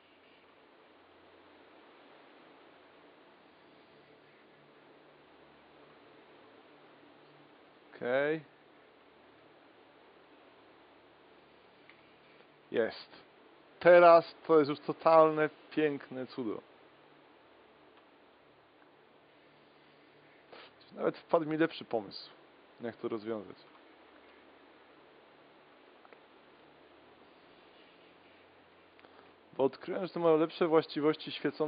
Okej. Okay. Jest. Teraz to jest już totalne, piękne cudo. Nawet wpadł mi lepszy pomysł, jak to rozwiązać. Bo odkryłem, że to ma lepsze właściwości świecące